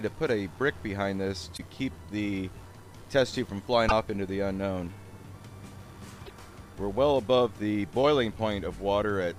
to put a brick behind this to keep the test tube from flying off into the unknown. We're well above the boiling point of water at